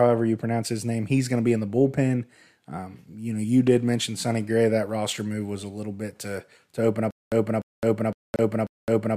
however you pronounce his name. He's going to be in the bullpen. Um, you know, you did mention Sonny Gray. That roster move was a little bit to to open up Santillan.